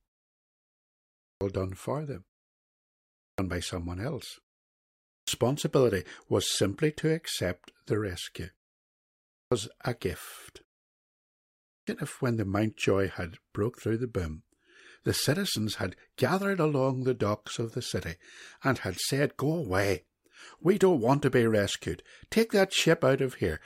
all done for them. done by someone else. responsibility was simply to accept the rescue. was a gift. if when the Mountjoy had broke through the boom, the citizens had gathered along the docks of the city and had said, Go away. We don't want to be rescued. Take that ship out of here.